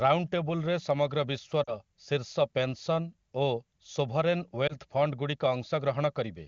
ରାଉଣ୍ଡଟେବୁଲରେ ସମଗ୍ର ବିଶ୍ୱର ଶୀର୍ଷ ପେନସନ ଓ ସୋଭରେନ ୱେଲଥ ଫଣ୍ଡଗୁଡ଼ିକ ଅଂଶଗ୍ରହଣ କରିବେ ।